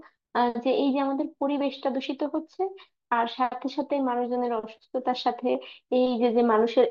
আহ, যে এই যে আমাদের পরিবেশটা দূষিত হচ্ছে আর সাথে সাথে মানুষজনের অসুস্থতার সাথে এই যে যে মানুষের